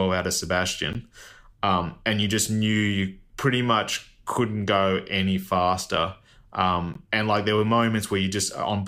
out of Sebastien. Um, and you just knew you pretty much couldn't go any faster. Um, and like there were moments where you just on